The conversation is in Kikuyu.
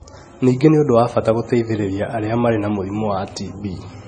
Ningĩ nĩ ũndũ wa bata gũteithĩrĩria arĩa marĩ na mũrimũ wa TB